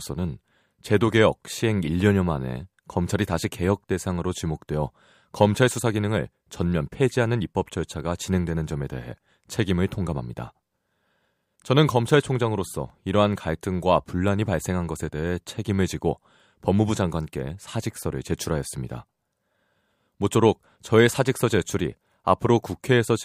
저로서는 제도 개혁 시행 1년여 만에 검찰이 다시 개혁 대상으로 지목되어 검찰 수사 기능을 전면 폐지하는 입법 절차가 진행되는 점에 대해 책임을 통감합니다. 저는 검찰총장으로서 이러한 갈등과 분란이 발생한 것에 대해 책임을 지고 법무부 장관께 사직서를 제출하였습니다. 모쪼록 저의 사직서 제출이 앞으로 국회에서